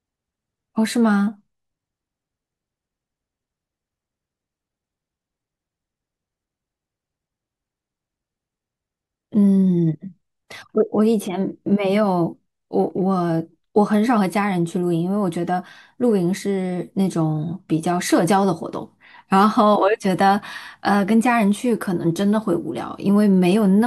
哦，是吗？嗯，我我以前没有，我我我很少和家人去露营，因为我觉得露营是那种比较社交的活动，然后我就觉得，呃，跟家人去可能真的会无聊，因为没有那